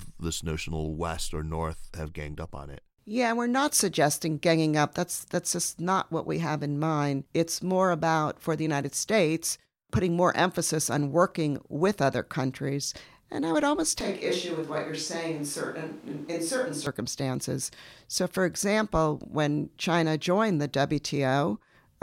this notional West or North have ganged up on it. Yeah, we're not suggesting ganging up. That's that's just not what we have in mind. It's more about for the United States putting more emphasis on working with other countries. And I would almost take issue with what you're saying in certain in, certain circumstances. So, for example, when China joined the WTO,